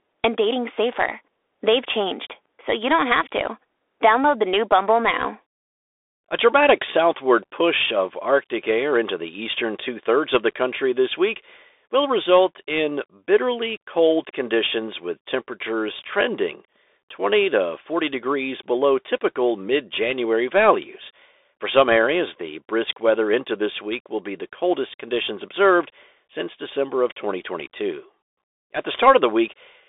and dating safer. They've changed, so you don't have to. Download the new Bumble now. A dramatic southward push of Arctic air into the eastern two thirds of the country this week will result in bitterly cold conditions with temperatures trending 20 to 40 degrees below typical mid January values. For some areas, the brisk weather into this week will be the coldest conditions observed since December of 2022. At the start of the week,